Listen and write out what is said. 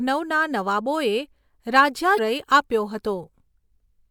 લખનઉના નવાબોએ રાજ્યાશ્રય આપ્યો હતો.